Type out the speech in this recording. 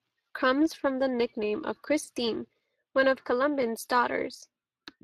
comes from the nickname of Christine, one of Colomban's daughters.